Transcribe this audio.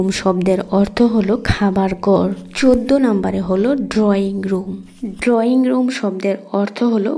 শব্দের অর্থ হলো খাবার ঘর চোদ্দ নম্বরে হলো ড্রয়িং রুম ড্রয়িং রুম শব্দের অর্থ হলো